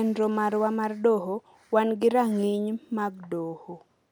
chenro marwa mar doho, wan gi rang’iny mag doho,